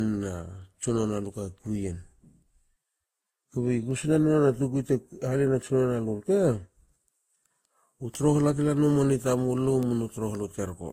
na tsunono luka kui yen kbi gusna noni atukui te halina tsunono alurke. u trohla telan mamani tamulu mnu trohla u terko